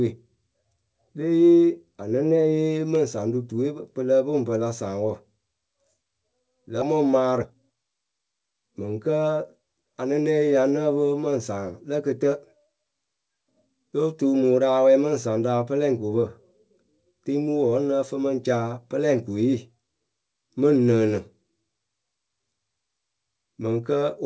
we Lée yee anɨnɛye mɨ ŋ saŋ rɨ tuwe pɨ lǝ pɨ ŋwɨ pɨ la saŋ wǝ. lǝ́ǝ mɨ ŋ maarɨ Mɨŋ kǝ́ anɨnɛye ya nǝ́ǝ pɨ mɨ ŋ saŋ lǝ kɨtǝ Lóo toomuu rɨ awɛ mɨ ŋ saŋ rɨ apɨlɛŋkopǝ, temuwǝ wǝ́ ŋ nǝ́ǝ fɨ mɨ ŋ ca pɨlɛŋko ye mɨ ŋ nɨɨnɨ Mɨŋ kǝ́